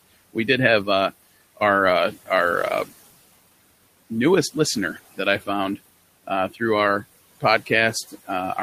We did have uh, our uh, our uh, newest listener that I found uh, through our podcast, uh, our